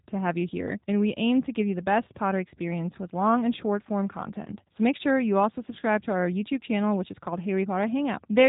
to have you here. And we aim to give you the best Potter experience with long and short form content. So make sure you also subscribe to our YouTube channel, which is called Harry Potter Hangout. There